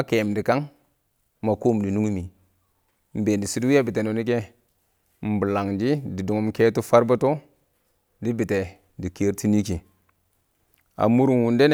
kɛɛm dɪ kang, ma koom dɪ nungi mɪ, ɪng been dɪ shɪdɔ wɪ a bɪtɛ nɔnɪ kɛ, ɪng bɪlangshɪ dɪ dʊngʊm kɛtɔ farbɪtɔ dɪ bɪtɛ dɪ kɛɛr tʊ nɪ kɪ. A mʊr nɪn wɪn dɛ nɛ,